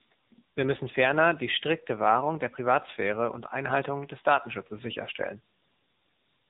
Wir müssen ferner die strikte Wahrung der Privatsphäre und Einhaltung des Datenschutzes sicherstellen.